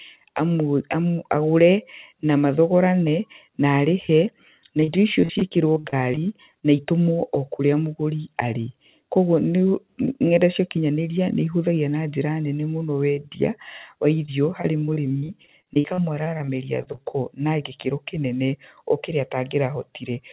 agũre, na mathogorane, na arĩhe, na indo icio ciĩkĩrwo ngari, na itũmwo o kũrĩa mũgũri arĩ. Kũguo ng'enda cia ũkinyanĩria nĩ ihũthagia na njĩra nene mũno wendia, wa irio harĩ mũrĩmi, na ikamwaramĩria thoko na gĩkĩro kĩnene o kũrĩa atangĩrahotire